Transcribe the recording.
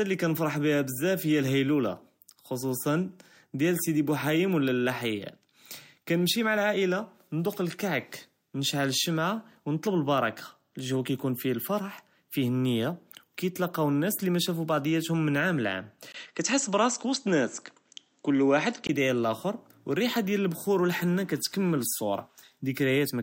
לי כנפרח ביהא בזאף היא להילולה ח׳וסוסא דיאל סידי בוחאיים ו לא לחאיא כנמשי מעא לעאילה נדוק לקעכ נשעל לשמעא ו נטלוב לבראכא לג׳ו כיכּון פיה לפרח פיה נִיַה כּי יתלקאו לנאס לי משאפו בעדִיַאתהום מן עאם לעאם כּתחס בראסכ ווסט נאסכ כל ואחד כּדאִיר לאוכ׳ר ו לרִיחָה דיאל לב׳חור ו לחנא כּתכמל צורָה זכּריאת